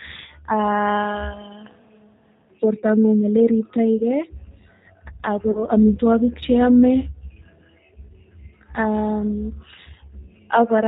aaah borto nguung eleribtoii gee, omitwogiik cheome um aaah ak